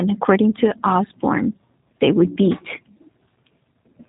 and, according to Osbourne, they would beat.